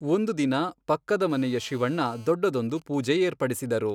ಒಂದು ದಿನ, ಪಕ್ಕದ ಮನೆಯ ಶಿವಣ್ಣ ದೊಡ್ಡದೊಂದು ಪೂಜೆ ಏರ್ಪಡಿಸಿದರು.